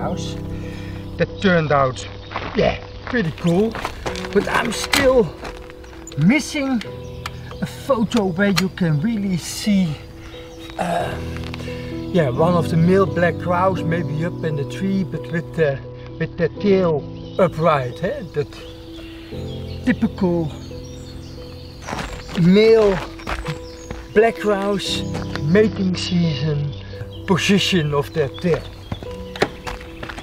grouse. That turned out, yeah, pretty cool. But I'm still missing a photo where you can really see uh, yeah, one of the male black grouse, maybe up in the tree, but with the with the tail upright, hey? Eh? that typical male black grouse mating season position of their tail.